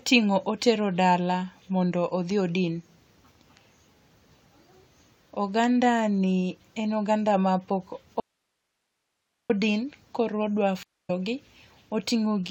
ting'o otero dala mondo odhi odin . Oganda ni en oganda mapok odin koro odwa gi oting'o